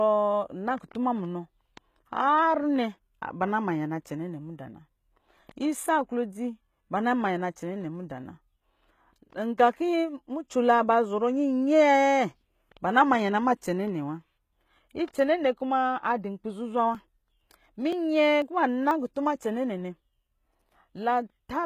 ninaku fuma munɔ rnɛ ba na ma yana cɛnɛ midana, sisa klodzi ba na mayana cɛnɛ nɛ midana, nga ki mucoo ladi zɔrɔ nyiyɛɛ ba na ma yana mi cɛnɛ nɛ wa, icɛnɛ nɛ kuma adi nkpi zuzwa wa minyɛ ki ba na kutuma cɛnɛ nɛ latabata